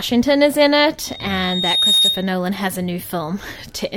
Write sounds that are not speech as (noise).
Washington is in it, and that Christopher Nolan has a new film (laughs) to